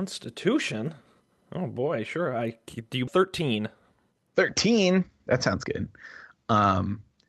constitution oh boy sure i do you 13 13 that sounds good um